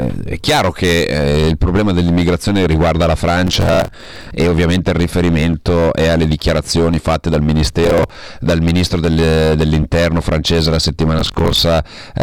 è chiaro che eh, il problema dell'immigrazione riguarda la Francia e ovviamente il riferimento è alle dichiarazioni fatte dal, dal ministro delle, dell'interno francese la settimana scorsa.